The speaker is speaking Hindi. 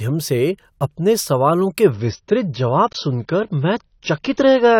से अपने सवालों के विस्तृत जवाब सुन कर मैं चकित रह गया